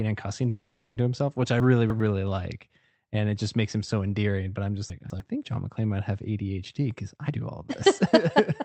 and cussing to himself, which I really really like, and it just makes him so endearing. But I'm just like, I think John McClane might have ADHD because I do all this.